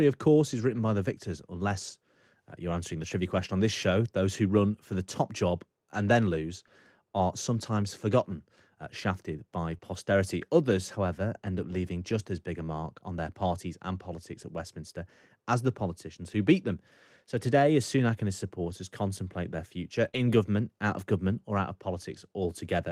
of course, is written by the victors, unless uh, you're answering the trivia question on this show those who run for the top job and then lose are sometimes forgotten, uh, shafted by posterity. Others, however, end up leaving just as big a mark on their parties and politics at Westminster as the politicians who beat them. So today, as Sunak and his supporters contemplate their future in government, out of government, or out of politics altogether,